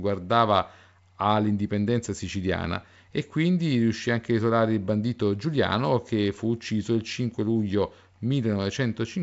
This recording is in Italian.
guardava all'indipendenza siciliana e quindi riuscì anche a isolare il bandito Giuliano che fu ucciso il 5 luglio 1950